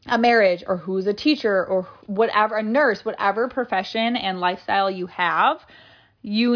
a marriage or who's a teacher or whatever, a nurse, whatever profession and lifestyle you have, you